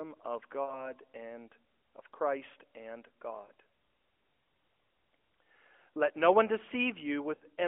of God and of Christ and God. Let no one deceive you with